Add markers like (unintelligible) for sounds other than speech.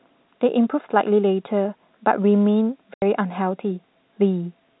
they improved slightly later but remained very unhealthy (unintelligible)